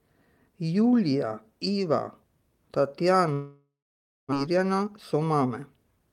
Julija, Iva, Tatjana Mirjana so mame.